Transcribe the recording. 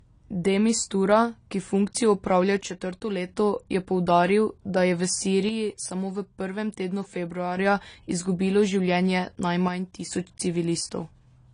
De Mistura, ki funkcijo opravlja četrto leto, je poudaril, da je v Siriji samo v prvem tednu februarja izgubilo življenje najmanj tisoč civilistov.